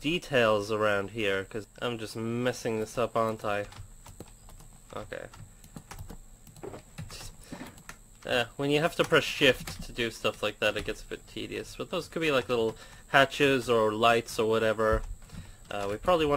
details around here, because I'm just messing this up, aren't I? Okay. Uh, when you have to press shift to do stuff like that, it gets a bit tedious. But those could be like little hatches or lights or whatever. Uh, we probably want